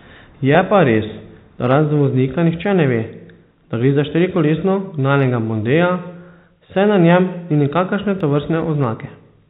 Je pa res, da razen voznika nihče ne ve, da gre za štirikolesno gnanega mondea, saj na njem ni nikakršne tovrstne oznake.